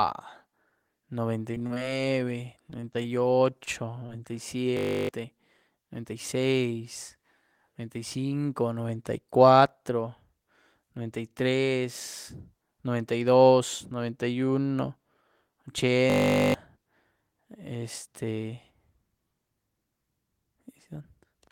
noventa y nueve, noventa y ocho, noventa y siete, noventa y seis, noventa y cinco, noventa y cuatro, noventa y tres, noventa y dos, noventa y uno, ochenta, este.